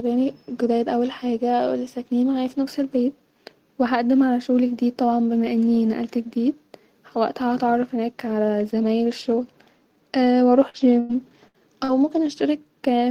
جيراني الجداد اول حاجه الناس الي سكانين معايا في البيت-وهقدم على شغل جديد طبعا بما اني نقلت جديد-واقتها هتعرف على زمايل الشغل و روح جيم -او ممكن اتشرك